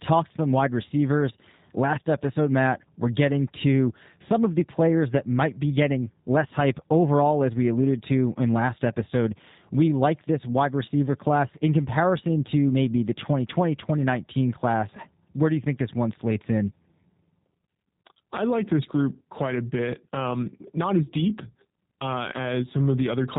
talked some wide receivers. Last episode, Matt, we're getting to some of the players that might be getting less hype overall, as we alluded to in last episode. We like this wide receiver class in comparison to maybe the 2020 2019 class. Where do you think this one slates in? I like this group quite a bit. Um, not as deep uh, as some of the other